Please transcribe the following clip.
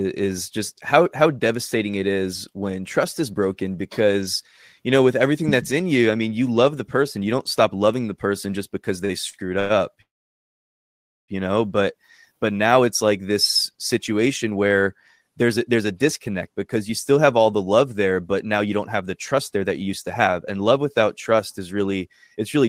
is, is, just how how devastating it is when trust is broken. Because you know, with everything that's in you, I mean, you love the person. You don't stop loving the person just because they screwed up, you know. But but now it's like this situation where there's a, there's a disconnect because you still have all the love there but now you don't have the trust there that you used to have and love without trust is really it's really